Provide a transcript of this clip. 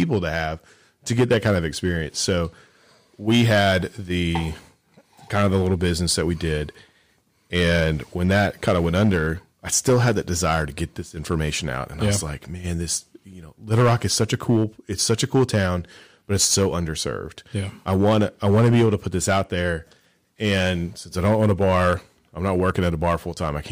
people to have to get that kind of experience. So we had the kind of the little business that we did. And when that kind of went under, I still had that desire to get this information out. And yeah. I was like, man, this, you know, Little Rock is such a cool, it's such a cool town, but it's so underserved. Yeah. I want to, I want to be able to put this out there. And since I don't own a bar, I'm not working at a bar full time. I